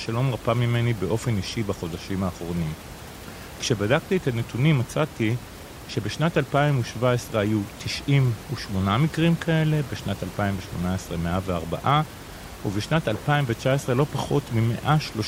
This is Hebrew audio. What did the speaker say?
שלא מרפה ממני באופן אישי בחודשים האחרונים. כשבדקתי את הנתונים מצאתי שבשנת 2017 היו 98 מקרים כאלה, בשנת 2018 104, ובשנת 2019 לא פחות מ-132